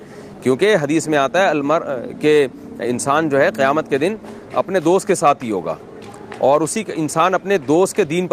क्योंकि हदीस में आता है अलमर के इंसान जो है क़्यामत के दिन अपने दोस्त के साथ ही होगा और उसी इंसान अपने दोस्त के दीन पर